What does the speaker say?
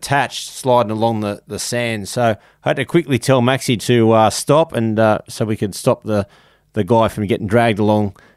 attached, sliding along the, the sand. So I had to quickly tell Maxi to uh, stop, and uh, so we could stop the the guy from getting dragged along